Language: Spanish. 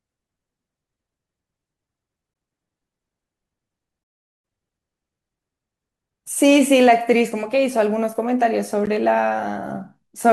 Sí, sí, la actriz como que hizo algunos comentarios sobre la, sobre